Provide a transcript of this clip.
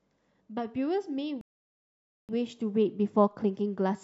but brewers may wish to wait before clinking